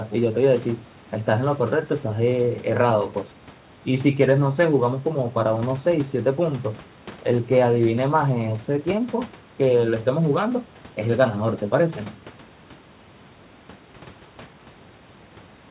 Y yo te voy a decir, estás en lo correcto, estás eh, errado, pues. Y si quieres, no sé, jugamos como para unos 6 7 puntos. El que adivine más en ese tiempo que lo estemos jugando es el ganador, ¿te parece?